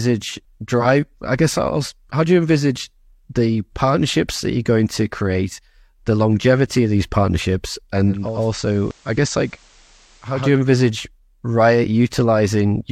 envisage drive? I guess I'll, how do you envisage the partnerships that you're going to create, the longevity of these partnerships, and also, I guess, like, how do you envisage Riot utilizing